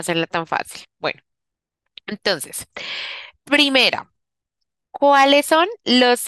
hacerla tan fácil. Bueno, entonces, primera, ¿cuáles son los